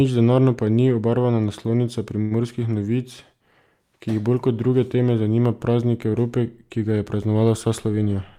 nič denarno pa ni obarvana naslovnica Primorskih novic, ki jo bolj kot druge teme zanima praznik Evrope, ki ga je praznovala vsa Slovenija.